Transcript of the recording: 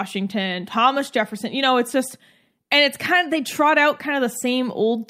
Washington, Thomas Jefferson. You know, it's just, and it's kind of, they trot out kind of the same old